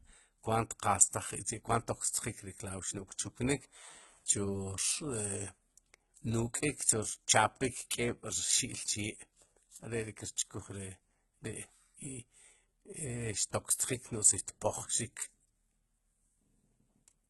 kwaant qaztaj k'chi' kwaant tokstjik ri klaux no'j kchuknik chur e nuk'ik chu rchapik k'eeb' rxi'l chee are ri kirchkuj ri ri i e xtokstjik no'j si tpojxik.